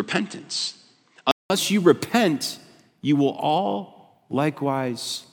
repentance. Unless you repent, you will all likewise